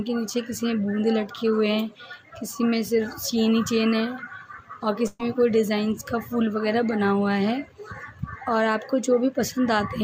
के नीचे किसी में बूंदे लटके हुए हैं किसी में सिर्फ चीनी चेन है और किसी में कोई डिज़ाइंस का फूल वगैरह बना हुआ है और आपको जो भी पसंद आते